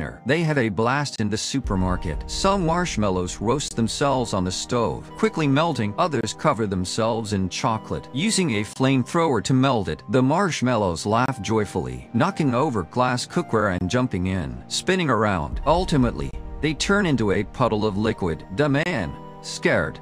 They have a blast in the supermarket. Some marshmallows roast themselves on the stove, quickly melting. Others cover themselves in chocolate, using a flamethrower to melt it. The marshmallows laugh joyfully, knocking over glass cookware and jumping in, spinning around. Ultimately, they turn into a puddle of liquid. The man, scared,